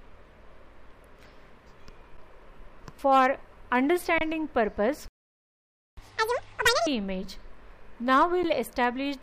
For understanding purpose, assume a binary image now we'll establish the